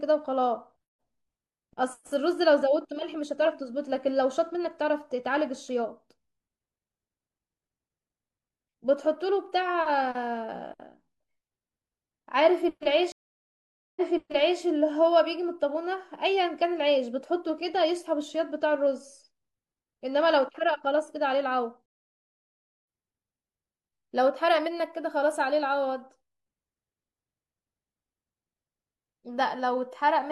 كده وخلاص اصل الرز لو زودت ملح مش هتعرف تظبط لكن لو شاط منك تعرف تعالج الشياط بتحط له بتاع عارف العيش اللي هو بيجي من الطابونة ايا كان العيش بتحطه كده يسحب الشياط بتاع الرز انما لو اتحرق خلاص كده عليه العوض لو اتحرق منك كده خلاص عليه العوض لا لو اتحرق